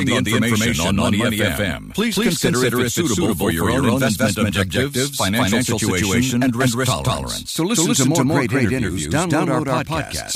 on the information on Money FM, please consider if it's suitable for your own investment objectives, financial situation, and risk tolerance. To listen to more great interviews, download our podcasts